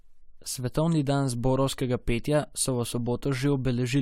Svetovni dan zborovskega petja so v soboto že obeležili